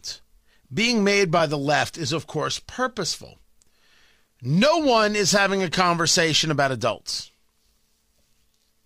being made by the left is of course purposeful. No one is having a conversation about adults.